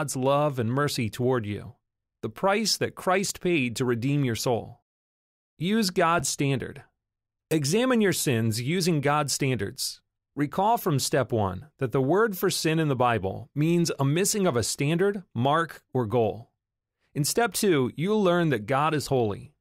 love and mercy toward you the price that Christ paid to redeem your soul. Use God's standard. Examine your sins using God's standards. Recall from step one that the word for sin in the Bible means a missing of a standard, mark, or goal. In step two, you'll learn that God is holy,